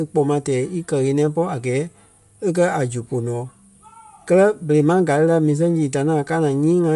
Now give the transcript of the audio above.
e kpoma tɛɛ íkɛ ɣeniɛi pɔ́ a gɛɛ e kɛ̀ a zu ponoɔɔ. Kɛ́lɛ berei máŋ gaa la mii sɛŋ sii da ní ŋai káa naa nyii ŋai